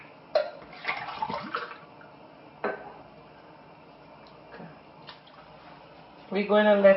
We're going to let